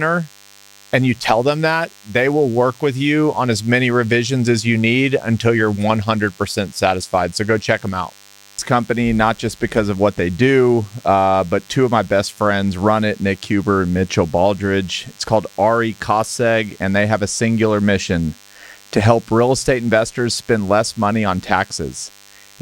and you tell them that, they will work with you on as many revisions as you need until you're 100% satisfied. So go check them out. This company, not just because of what they do, uh, but two of my best friends run it Nick Huber and Mitchell Baldridge. It's called RE Cost Seg, and they have a singular mission to help real estate investors spend less money on taxes.